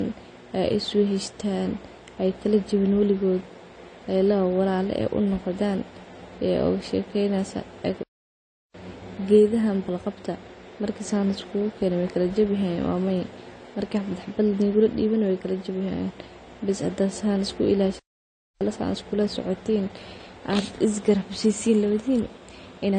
ay is weheshtan ay lawa walala ah unoqdhan , bes hadaa sn iskulasocotin iswalashatin , iskulasocotin in